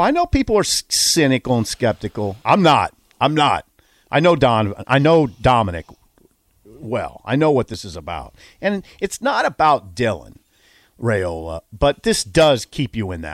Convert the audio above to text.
I know people are cynical and skeptical. I'm not. I'm not. I know Don. I know Dominic well. I know what this is about, and it's not about Dylan. Raiola, but this does keep you in that